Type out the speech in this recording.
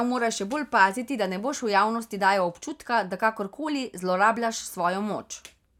moraš še bolj paziti, da ne boš v javnosti dajal občutka, da kakor koli zlorabljaš svojo moč.